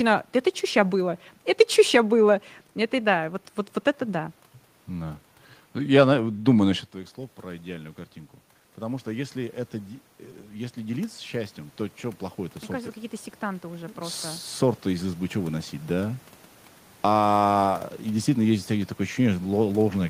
начинаю, это чуща было, это чуща было. Это да, вот, вот, вот это да. Да. Я думаю насчет твоих слов про идеальную картинку. Потому что если это э, если делиться счастьем, то что плохое-то? Мне кажется, какие-то сектанты уже просто. Сорта из избы что выносить, да? А и действительно есть такое ощущение, ложные